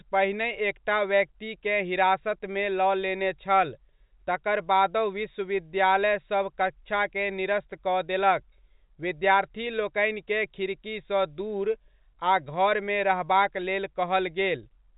पहिनहि एकटा व्यक्तिकेँ हिरासतमे लऽ लेने छल तकर बादहुँ विश्वविद्यालयसभ कक्षाकेँ निरस्त कऽ देलक, विद्यार्थीलोकनिकेँ खिड़कीसँ दूर आ घरमे रहबाक लेल कहल गेल।